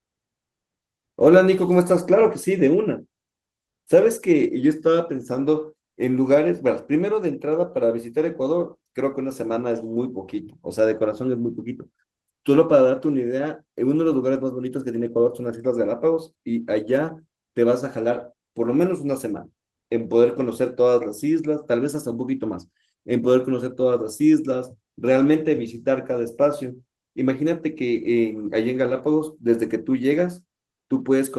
Hola Nico, ¿cómo estás? Claro que sí, de una. Sabes que yo estaba pensando en lugares, bueno, primero de entrada para visitar Ecuador, creo que una semana es muy poquito, o sea, de corazón es muy poquito, Tú Solo para darte una idea, eh, uno de los lugares más bonitos que tiene Ecuador son las Islas Galápagos y allá te vas a jalar por lo menos una semana en poder conocer todas las islas, tal vez hasta un poquito más, en poder conocer todas las islas, realmente visitar cada espacio. Imagínate que en, allí en Galápagos, desde que tú llegas, tú puedes